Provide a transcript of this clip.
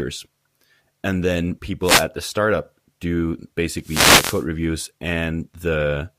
and then people at the startup do basically the code reviews and the